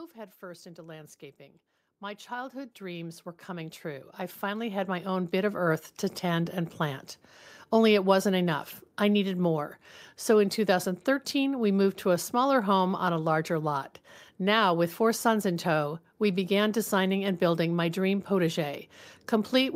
headfirst into landscaping, my childhood dreams were coming true. I finally had my own bit of earth to tend and plant only it wasn't enough. I needed more. So in 2013, we moved to a smaller home on a larger lot. Now, with four sons in tow, we began designing and building my dream potager, complete